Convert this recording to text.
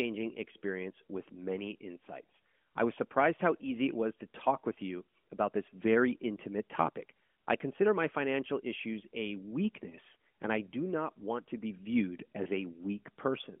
changing experience with many insights. I was surprised how easy it was to talk with you about this very intimate topic. I consider my financial issues a weakness, and I do not want to be viewed as a weak person.